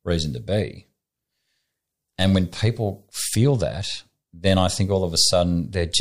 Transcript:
reason to be. And when people feel that, then I think all of a sudden they're